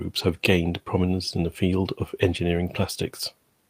groups have gained prominence in the field of engineering plastics.